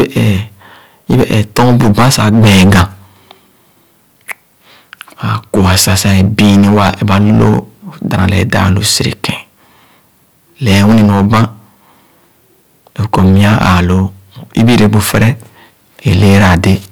ẽẽ, yibe ẽẽ õ-sikèn su nɔɔ tɔ̃n si, kwɔ yibe ẽẽ, yibe ẽẽ tɔ̃ɔ̃n bu bãn sah gbẽn̄ghan Sor waa kwɔ sah, sah é biini, waa epba lõh loo, õ-dana kee daa-lu sere kẽn, ee wini-nu õ-ban, doo kɔr mya a ãã loo, õ-ibi yere bu fere. Ẽ lẽẽra ãdẽ.